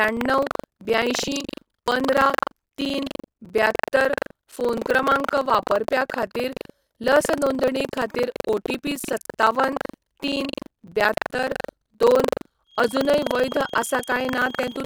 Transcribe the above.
ब्याण्णव ब्यांयशी पंदरा तीन ब्यात्तर फोन क्रमांक वापरप्या खातीर लस नोंदणी खातीर ओटीपी सत्तावन तीन ब्यात्तर दोन अजूनय वैध आसा काय ना तें तूं